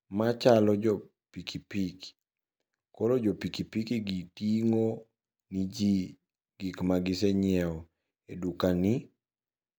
machalo jopikipiki, koro jopikipikigi ting'o neji gikma gisenyieo e dukani